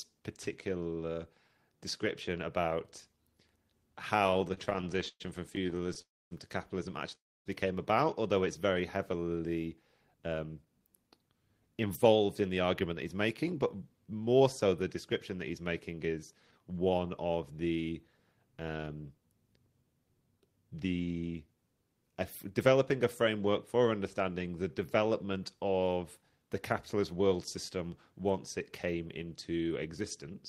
particular description about how the transition from feudalism to capitalism actually came about, although it's very heavily um, involved in the argument that he's making. But more so, the description that he's making is one of the um, the uh, developing a framework for understanding the development of the capitalist world system once it came into existence.